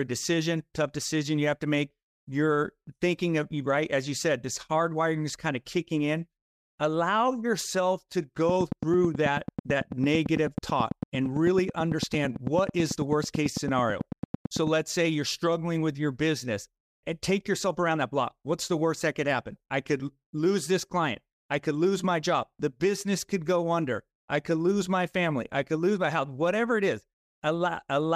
a decision, tough decision you have to make. You're thinking of right as you said, this hardwiring is kind of kicking in allow yourself to go through that that negative thought and really understand what is the worst case scenario. So let's say you're struggling with your business and take yourself around that block. What's the worst that could happen? I could lose this client. I could lose my job. The business could go under. I could lose my family. I could lose my health, whatever it is. Allow, allow